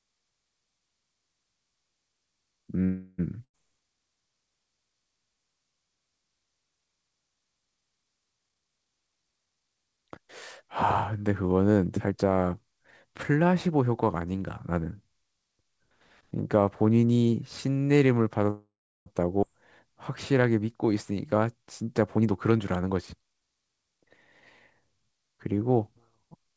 음. 아, 근데 그거는 살짝 플라시보 효과가 아닌가, 나는. 그러니까 본인이 신내림을 받았다고 확실하게 믿고 있으니까 진짜 본인도 그런 줄 아는 거지. 그리고